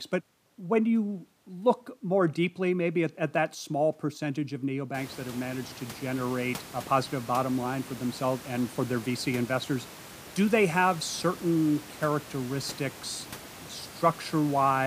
But when you look more deeply, maybe at, at, that small percentage of neobanks that have managed to generate a positive bottom line for themselves and for their VC investors, do they have certain characteristics, structure wise